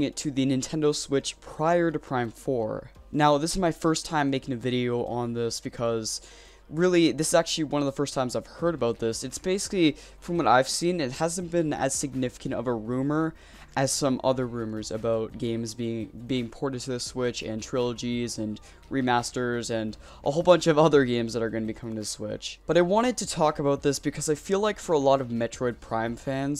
to the Nintendo Switch prior to Prime 4. Now, this is my first time making a video on this because really, this is actually one of the first times I've heard about this. It's basically, from what I've seen, it hasn't been as significant of a rumor as some other rumors about games being being ported to the Switch and trilogies and remasters and a whole bunch of other games that are going to be coming to the Switch. But I wanted to talk about this because I feel like for a lot of Metroid Prime fans,